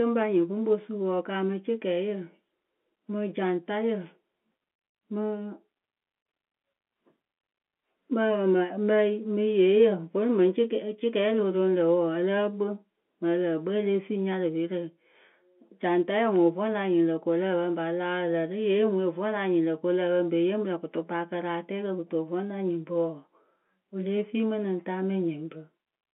ŋ́ pa nyɩŋ kɨ ŋ́ po suu wǝǝ wɨ kaamɨ cɩkɛɛyǝ mɨ jaŋtayǝ mɨ mɨ mɨ yeeyǝ vǝ́ nɨŋ mɨŋ cɩkɛ-cɩkɛ lo roŋ lǝ̈ wǝǝ ǝ lǝ́ǝ kpɨ. Mɨŋ ǝ lǝǝ kpɨ e lée fii nyarɨpirǝ. Jaŋtayǝ ŋwɨ vǝ́ la nyɩŋ lǝ̈ lǝh pǝ ŋ pa laarɨ lǝ̈ rɨ yeeyǝ ŋwe vǝ́ la nyɩŋ lǝ̈ ko lǝh pǝ ŋ pe yee mɨ lǝ̈ kɨtʊkpaakǝ rɨ atɛɛkǝ kɨto vǝ́ na nyɩŋ pǝ wǝǝ, wǝ lée fii mɨ nɨŋ taa mɨ ŋ nyɩŋ pɨ.